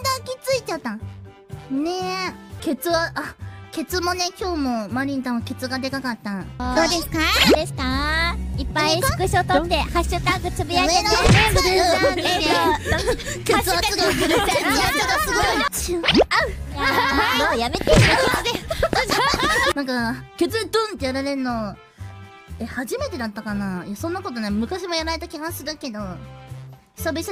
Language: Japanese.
ついちゃった。ねえ。ケツは、あ、ケツもね、今日もマリンタンはケツがでかかった。どうですかどうですかいっぱいスクショ撮って、ハッシュタグつぶやいてね。ブルーさんですよ。ケツはすごい、ブルーさんすごい。あもうやめてよ、ケツで。なんか、ケツドンってやられんの、え、初めてだったかないや、そんなことない。昔もやられた気がするけど、久々